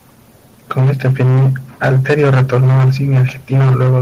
Con este filme Alterio retornó al cine argentino luego